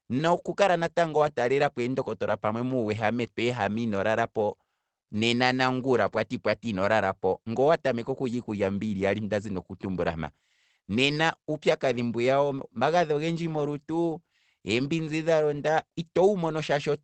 nokukala wa talelapo eendokotola napamwe muu wehame tweehama ino lalapo, nena nangula pwati pwati ino lalapo, ngoo wa tameke okulya iikulya yili iyali ndazi noku tumbula mpa, nena uupyakadhi mbwiya womagadhi ogendji molutu, eembinzi dha londa, itoyi mono shaashi